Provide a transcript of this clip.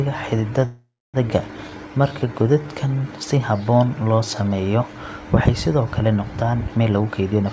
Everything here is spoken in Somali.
xididada Marka godadkan si habboon loo sameeyo, waxay sidoo kale noqdaan meel lagu kaydiyo